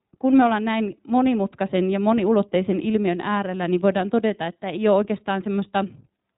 kun me ollaan näin monimutkaisen ja moniulotteisen ilmiön äärellä, niin voidaan todeta, että ei ole oikeastaan semmoista